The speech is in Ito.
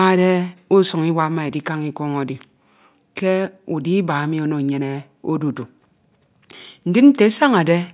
mmade udia iba emi edi ke mmo owu iba enyenyene odudu ndin nte esan̄ade